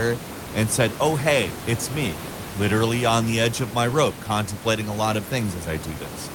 and said, Oh hey, it's me. Literally on the edge of my rope, contemplating a lot of things as I do this.